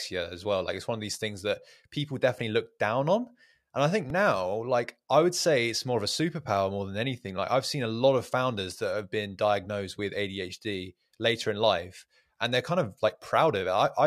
as well like it's one of these things that people definitely look down on and i think now like i would say it's more of a superpower more than anything like i've seen a lot of founders that have been diagnosed with adhd later in life and they're kind of like proud of it i i,